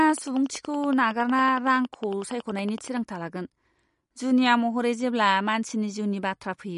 सुबुंथिखौ नागारना रांखौ सायख'नायनि थिरांथा लागोन, जुनिया महरै जेब्ला मानसिनि जिउनि बाथ्रा फैयो!